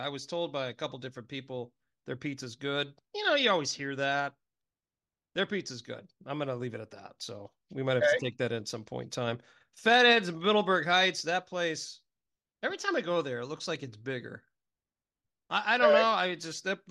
I was told by a couple different people their pizza's good. You know, you always hear that. Their pizza's good. I'm going to leave it at that. So we might have okay. to take that at some point in time. Fed Ed's Middleburg Heights, that place, every time I go there, it looks like it's bigger. I, I don't know. I just, that,